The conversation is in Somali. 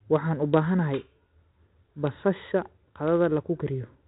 Waxaan u baahanahay basasha qadada lagu kariyo.